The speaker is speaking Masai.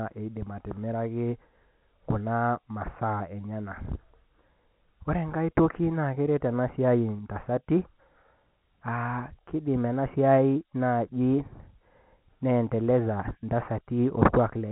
idim atimiraki kuna masaa enyanak, ore enkae toki naa keret enasiai intasati aa kidim esiai naaji neenteleza iltung'anak olkuak